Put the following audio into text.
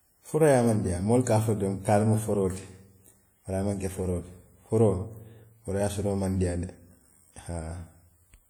Foroyaa maŋ diyaa moolu ka a fo le doroŋ kaari mu foroo ti, bari a maŋ ke foroo ti, foroo, foroyaa sotoo maŋ diyaa de haa